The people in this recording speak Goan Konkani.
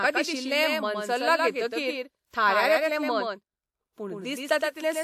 म्हाका दिशिल्लें मनसल्लो घेतकीर थाऱ्यार येतलें मन. पूण दिसता तितलें